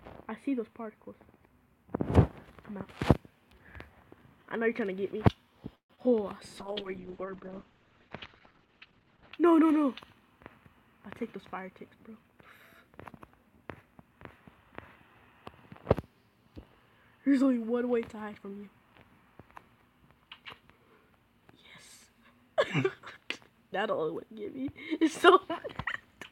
I see those particles. i out. I know you're trying to get me. Oh, I saw where you were, bro. No, no, no. I take those fire ticks, bro. There's only one way to hide from you. Yes. That all it would give me. It's so.